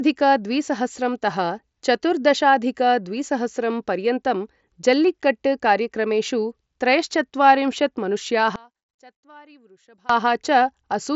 द्विसहस्रं तः चतुर्दशाधिक द्विसहस्रं पर्यन्तं, जल्लिकट्ट् कार्यक्रमेषु त्रयश्चत्वारिंशत् मनुष्याः चत्वारि वृषभाः च